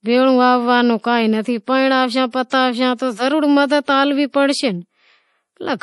بھیڑے آواں نو کہاں ئی نتھی